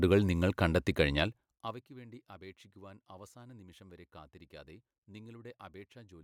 നിങ്ങൾ കണ്ടെത്തികഴിഞ്ഞാൽ, അവയ്ക്കുവേണ്ടി അപേക്ഷിക്കുവാൻ അവസാന നിമിഷംവരെ കാത്തിരിക്കാതെ, നിങ്ങളുടെ അപേക്ഷാജോലികൾ